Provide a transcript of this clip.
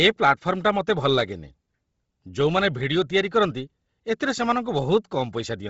ଏ ପ୍ଲାଟଫର୍ମଟା ମତେ ଭଲଲାଗେନି । ଯୋଉମାନେ ଭିଡିଓ ତିଆରି କରନ୍ତି, ଏଥିରେ ସେମାନଙ୍କୁ ବହୁତ କମ୍ ପଇସା ଦିଅନ୍ତି